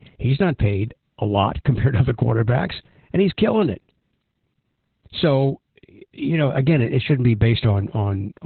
he's not paid a lot compared to other quarterbacks, and he's killing it. So, you know, again, it, it shouldn't be based on on